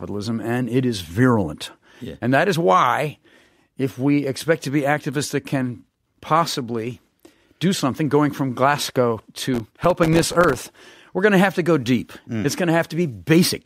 capitalism, and it is virulent. Yeah. And that is why, if we expect to be activists that can possibly do something, going from Glasgow to helping this earth, we're going to have to go deep. Mm. It's going to have to be basic